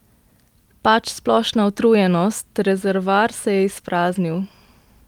Pač, splošna utrujenost, rezervoar se je izpraznil.